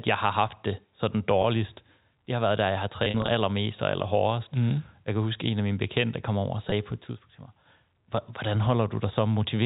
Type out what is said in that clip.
jeg har haft det sådan dårligst. Det har været der, jeg har trænet allermest og allerhårdest. Mm. Jeg kan huske, en af mine bekendte kom over og sagde på et tidspunkt til mig, hvordan holder du dig så motiveret